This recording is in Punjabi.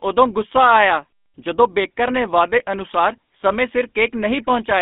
ਉਦੋਂ ਗੁੱਸਾ ਆਇਆ ਜਦੋਂ ਬੇਕਰ ਨੇ ਵਾਅਦੇ ਅਨੁਸਾਰ ਸਮੇਂ ਸਿਰ ਕੇਕ ਨਹੀਂ ਪਹੁੰਚਾਇਆ।